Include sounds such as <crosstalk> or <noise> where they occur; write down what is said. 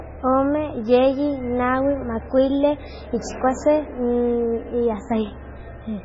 ome, yeyi, nawi, makuili, chikuase, <hesitation> y hasta ahí.